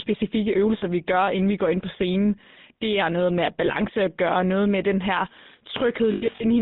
specifikke øvelser, vi gør, inden vi går ind på scenen. Det er noget med at balance at gøre, noget med den her tryghed, lige at finde